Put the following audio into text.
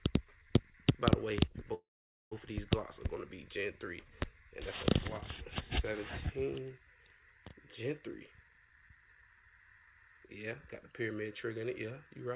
By the way, both of these Glocks are going to be Gen 3. And that's a Glock 17 Gen 3. Yeah, got the pyramid trigger in it. Yeah, you